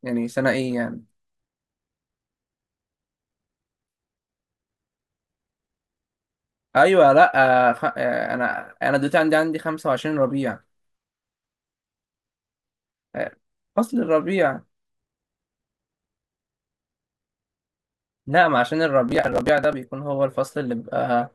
يعني سنه ايه يعني ايوه لا آه، خ... آه، انا انا دلوقتي عندي عندي 25 ربيع آه، فصل الربيع لا ما عشان الربيع الربيع ده بيكون هو الفصل اللي بيبقى